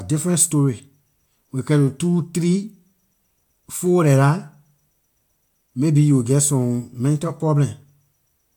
different story. When it come to two three four like dah maybe you will geh some mental problem.